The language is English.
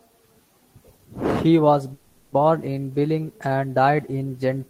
He was born in Bellinge and died in